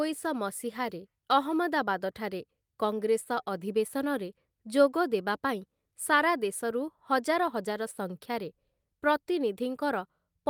ଏକୋଇଶ ମସିହାରେ ଅହମଦାବାଦଠାରେ କଙ୍ଗ୍ରେସ ଅଧିବେଶନରେ ଯୋଗ ଦେବାପାଇଁ ସାରା ଦେଶରୁ ହଜାର ହଜାର ସଂଖ୍ୟାରେ ପ୍ରତିନିଧିଙ୍କର